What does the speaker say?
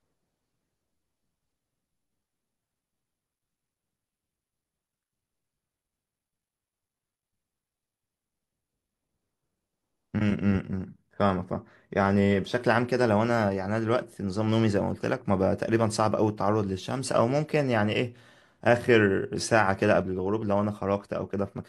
امم فاهمك فاهم يعني بشكل عام كده لو أنا يعني أنا دلوقتي نظام نومي زي ما قلت لك ما بقى تقريبا صعب أوي التعرض للشمس أو ممكن يعني إيه آخر ساعة كده قبل الغروب لو أنا خرجت أو كده في مكان